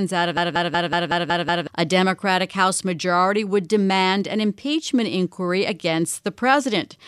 out of the a Democratic House majority would demand an impeachment inquiry against the president